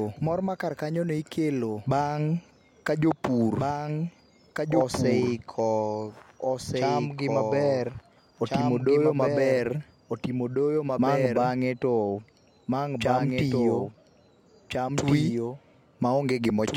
Mor ma kar kanyono ikelo bang' ka jopur oseiko chamgi maber, otimo doyo maber ma ang' bang'e to cham tiyo,